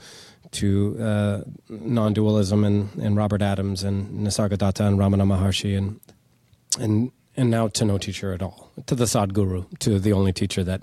to uh, non-dualism and, and Robert Adams and Nisargadatta and Ramana Maharshi and and and now to no teacher at all, to the Sadguru, to the only teacher that